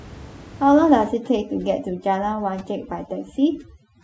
how long does it take to get to Jalan Wajek by taxi